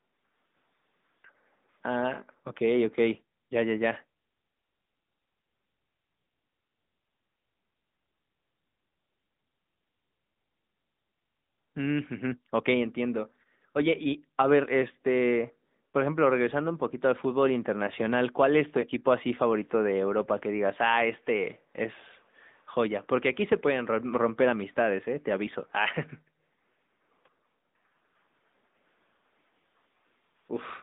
Ah, ok, ok. Ya, ya, ya. Mm, ujú. Ok, entiendo. Oye, y a ver, este, por ejemplo, regresando un poquito al fútbol internacional, ¿cuál es tu equipo así favorito de Europa que digas, ah, este es joya? Porque aquí se pueden rom- romper amistades, ¿eh? Te aviso. Ah, uf.